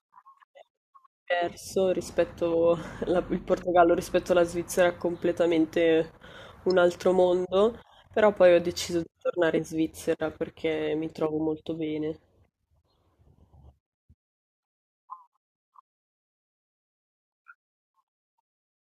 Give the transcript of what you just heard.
Perso rispetto la- il Portogallo rispetto alla Svizzera è completamente un altro mondo, però poi ho deciso di tornare in Svizzera perché mi trovo molto bene.